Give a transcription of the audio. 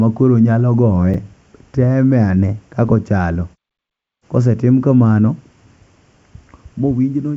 koro nyalo goye teme ane kakochalo .Kosetim kamano mowinjo